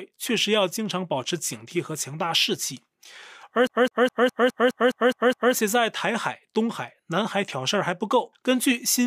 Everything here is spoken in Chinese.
确实要经常保持警惕和强大士气。而且在台海、东海、南海挑事儿还不够，根据新